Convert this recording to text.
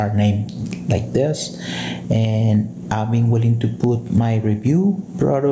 are named like this and i've been willing to put my review product